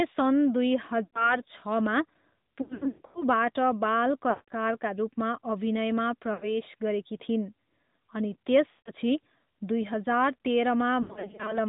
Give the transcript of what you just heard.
सन् दुई हजार छमा 'पलुन्कू'बाट बाल कलाकारका रूपमा अभिनयमा प्रवेश गरेकी थिइन् अनि त्यसपछि दुई हजार तेह्रमा मलयालम